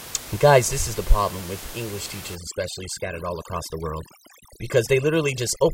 Guys, this is the problem with English teachers, especially scattered all across the world, because they literally just open